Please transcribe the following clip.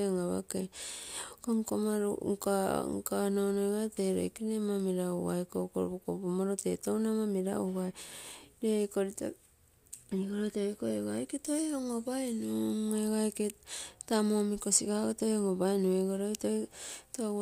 an-apakei, egu akonkomma ruu, ako nka, nka nonoi gai tee loikene ama melagugai tego kolo pomoro touno ama melagugai, lee iko litoligoro tee ego aike toi on-opaimum ego aike tamu omi kosiga toi on-opaimum ego loi toi togu